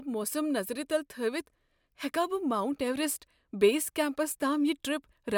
موسم نظر تل تھٲوتھ ہیکا بہٕ ماونٹ ایوریسٹ بیس کمپس تام یہ ٹرٛپ